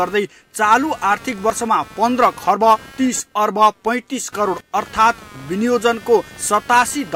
गर्दै चालु आर्थिक वर्षमा पन्ध्र खर्ब तीस अर्ब पैँतिस करोड अर्थात् विनियोजनको सतासी